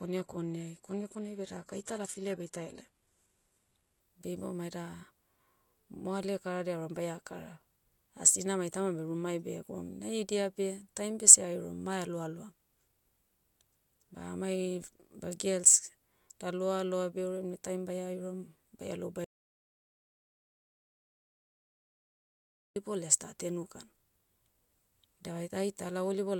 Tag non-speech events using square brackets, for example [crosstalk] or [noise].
kone koneai. Kone koneai beh dak aitala filiai baita helai. Beh iboumai da, moale karadia auram baia kara. Ah sinamai tamam beh rumai beh egoum na idia beh. Time beh sea erom ma eloaloam. Ma amai, f- ba- gels. Da loaloa beorem beh time baia erom, baia lou baiala volleyball [hesitation] stat henu kana. Dia vait- aitala volleyball